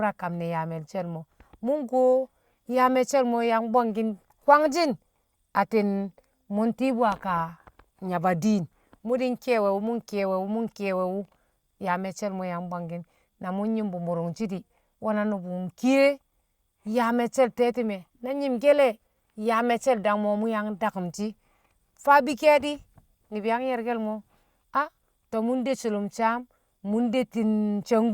a kam ne̱ yaa me̱cce̱l mo̱, mṵ nkuwo̱ yaa me̱cce̱l mo̱ yang bwangkin kwangjin atti̱n mu̱ tibu a ka nyaba di̱n mu̱ di̱n kewo wu̱ mun kewo wu̱ mun kewo wu̱ ya maccel mo yan bwankin we̱ na namṵ nyi̱mbṵ mṵrṵnshi̱ di̱ nwe̱ na nṵbṵ kiye me̱cce̱l te̱tṵme̱ na nyi̱mke̱ le̱ yaa me̱cce̱l dangme̱ mṵ yang dakṵmshi̱ faa bi ke̱e̱di̱ ni̱bi̱ yang ye̱rke̱l mo̱ a to̱b mṵ nde sṵlṵm saam, mṵ ndettin sangkum